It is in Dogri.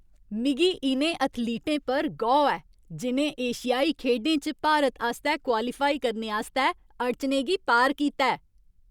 मिगी इ'नें एथलीटें पर गौह् ऐ जि'नें एशियाई खेढें च भारत आस्तै क्वालीफाई करने आस्तै अड़चनें गी पार कीता ऐ।